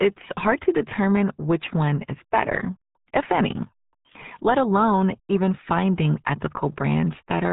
it's hard to determine which one is better, if any let alone even finding ethical brands that